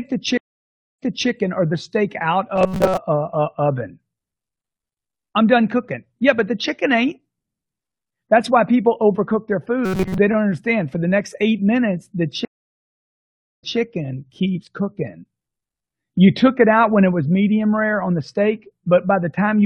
the chicken or the steak out of the uh, uh, oven, I'm done cooking. Yeah, but the chicken ain't. That's why people overcook their food because they don't understand. For the next eight minutes, the chicken keeps cooking. You took it out when it was medium rare on the steak, but by the time you